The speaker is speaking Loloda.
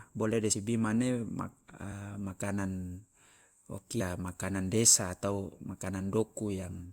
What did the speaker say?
Bole de sibi mane ma- a- makanan o kia makanan desa atau makanan doku yang